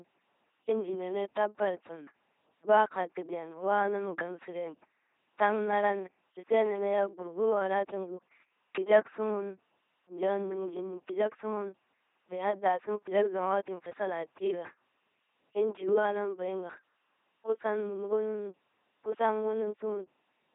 enjii nenee tabar sun baahaa kidiyan waanan gaŋ siren, taŋ naran esee nenee yak gurigin laanaa tiŋgu kijak suŋun, wujaa nunjinin kijak suŋun wey hadaa yak kijak zoŋootii gunun sasalaa tiika enjii waanan bayin ka kusan ŋonun, kusan ŋonun suŋ